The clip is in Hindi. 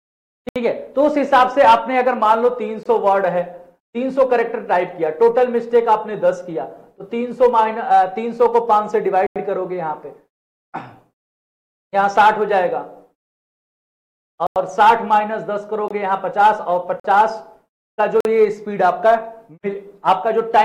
ठीक है तो उस हिसाब से आपने अगर मान लो 300 वर्ड है 300 करेक्टर टाइप किया टोटल मिस्टेक आपने 10 किया तो 300 सौ माइनस तीन को पांच से डिवाइड करोगे यहां पे यहां साठ हो जाएगा और 60 माइनस दस करोगे यहां 50 और 50 का जो ये स्पीड आपका आपका जो